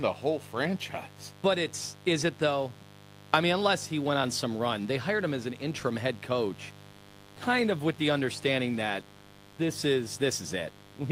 the whole franchise. But it's is it though? I mean, unless he went on some run, they hired him as an interim head coach, kind of with the understanding that this is this is it. We